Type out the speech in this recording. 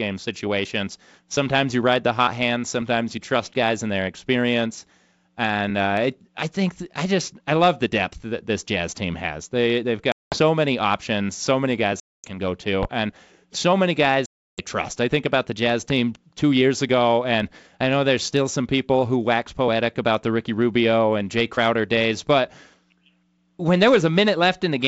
game situations. Sometimes you ride the hot hand, sometimes you trust guys and their experience. And uh, I think th- I just I love the depth that this Jazz team has. They they've got so many options, so many guys can go to, and so many guys trust. I think about the Jazz team two years ago, and I know there's still some people who wax poetic about the Ricky Rubio and Jae Crowder days, but when there was a minute left in the